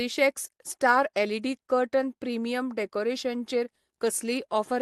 CherishX star LED curtain premium decoration चेर कसलीय offer